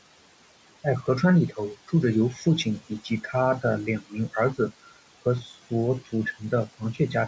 在河川里头，住着由父亲，以及他的两名儿子和所组成的螃蟹家庭